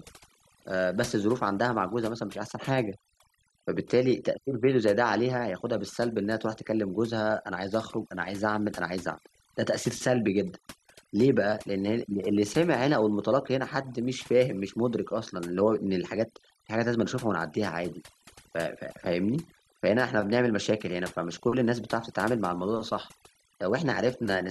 آه، بس الظروف عندها مع جوزها مثلا مش احسن حاجه فبالتالي تاثير فيديو زي ده عليها هياخدها بالسلب انها تروح تكلم جوزها انا عايز اخرج انا عايز اعمل انا عايز اعمل ده تاثير سلبي جدا ليه بقى لان هن- اللي سمع هنا او المتلقي هنا حد مش فاهم مش مدرك اصلا اللي هو ان الحاجات في حاجات لازم نشوفها ونعديها عادي ف- ف- فاهمني فهنا احنا بنعمل مشاكل هنا فمش كل الناس بتعرف تتعامل مع الموضوع ده صح لو احنا عرفنا